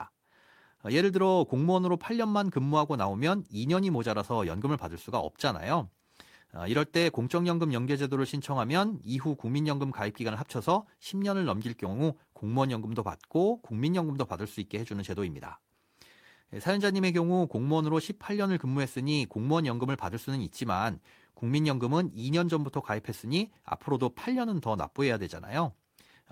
어, 예를 들어 공무원으로 8년만 근무하고 나오면 2년이 모자라서 연금을 받을 수가 없잖아요. 어, 이럴 때 공적연금 연계제도를 신청하면 이후 국민연금 가입 기간을 합쳐서 10년을 넘길 경우 공무원연금도 받고 국민연금도 받을 수 있게 해주는 제도입니다. 예, 사연자님의 경우 공무원으로 18년을 근무했으니 공무원 연금을 받을 수는 있지만 국민연금은 2년 전부터 가입했으니 앞으로도 8년은 더 납부해야 되잖아요.